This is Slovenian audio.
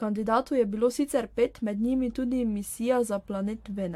Kandidatov je bilo sicer pet, med njimi tudi misija za planet